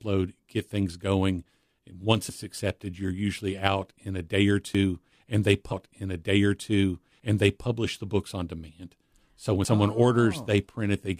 upload, get things going. And once it's accepted, you're usually out in a day or two, and they publish the books on demand. So when someone oh. orders, they print it, they